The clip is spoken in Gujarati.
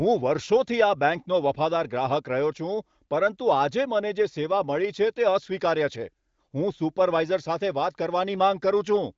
હું વર્ષોથી આ બેંકનો વફાદાર ગ્રાહક રહ્યો છું, પરંતુ આજે મને જે સેવા મળી છે તે અસ્વીકાર્ય છે. હું સુપરવાઇઝર સાથે વાત કરવાની માંગ કરું છું!